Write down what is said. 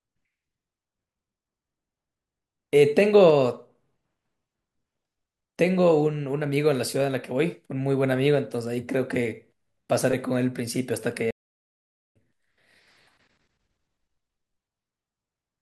Eh, tengo... Tengo un, un amigo en la ciudad en la que voy, un muy buen amigo, entonces ahí creo que pasaré con él al principio hasta que,